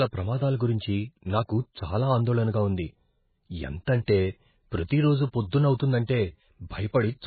ప్రమాదాల గురించి నాకు చాలా ఆందోళనగా ఉంది, ఎంతంటే ప్రతిరోజు పొద్దున్న అవుతోందంటే భయపడి